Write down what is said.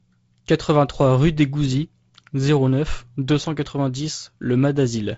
quatre-vingt-trois rue des Gouzis, zéro neuf, deux cent quatre-vingt-dix Le Mas-d'Azil